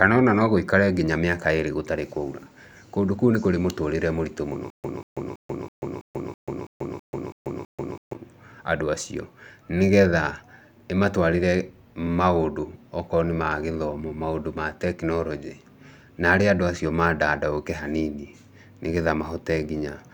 kana ona no gũikare nginya mĩaka ĩrĩ gũtarĩ kũraura. Kũndũ kũu nĩ kũrĩ mũtũrĩre mũritu mũno. andũ acio. Nĩ getha ĩmatwarĩre maũndũ o korwo nĩ ma gĩthomo, maũndũ ma tekinoronjĩ, naarĩ andũ acio maandanduke hanini ni getha mahote nginya